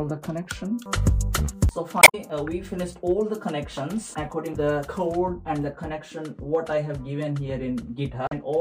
the connection so finally uh, we finished all the connections according the code and the connection what I have given here in GitHub. find all